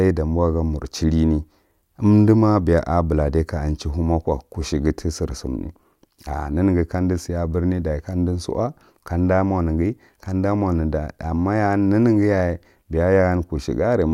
iɗiye danboa gan mur chiline, umdima beya a buladai ka anchihu mako kusheghi tisirsimme, ah neneghi kamdi si abirne ko kamdi suwa kamda mo negh kamɗa mo nanda amma ya an neneghi yaye beya ya an kushegah are